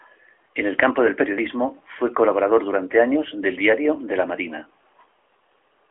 En el campo del periodismo fue colaborador durante años del Diario de la Marina.